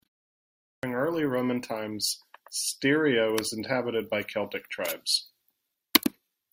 During early Roman times, Styria was inhabited by Celtic tribes.